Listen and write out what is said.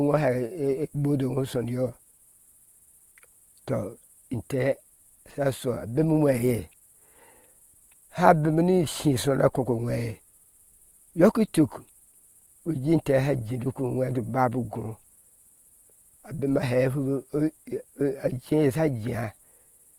iŋohɛ egbodo e iŋo shi sho ni iyo tɔ ine sha sho abemu uweke eye haa bemi nii shii isho na kok owheye haa bemi nii shi isho náá kok ouwheepe iyo ki tuk uni ntee hsa jinik eye sha kpea